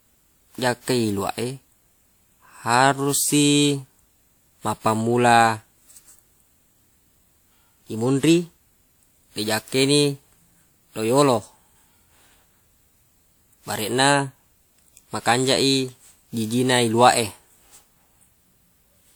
jakkai iluwa e harus i mappammula imonri rijakkai ni lo yolo bareq na makanjaq i jijina wiluwa e.